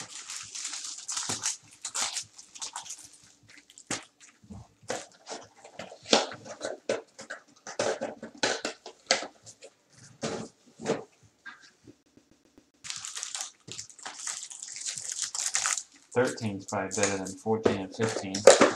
13 is probably better than 14 and 15.